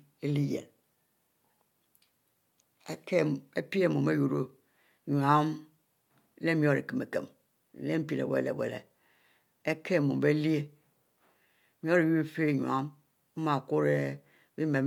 lyieh bie pie mu eninu leh murro ikinn-kinn mpi leh wule wule, bie kie mu bielyiel murro Iwu Ifie nyinu, ori mie kuri bie mele